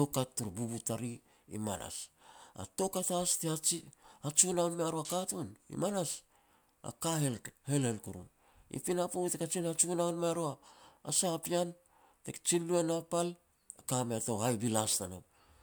toukat turu bubu tariri i manas. A toukat has ti hajunoun mea ru a katun, i manas, a ka helhel kuru. I pinapo ti kajin hajunoun mea ru a sah a pean, kajin lu e na pal, ka mei a tou hai bilas tanou.